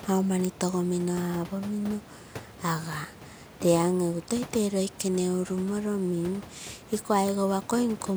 Mau mani togomino apomino aga lee amo egu toi tee loike urumo mim ikou aigou akoi nkoma